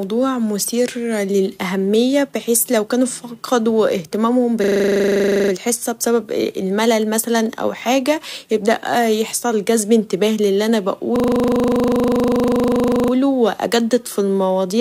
موضوع مثير للاهميه بحيث لو كانو فقدوا اهتمامهم بالحصه بسبب ملل مثلا او حاجه يبداً يحصل جذب انتباه للي أنا بقولو و اجدد في المواضيع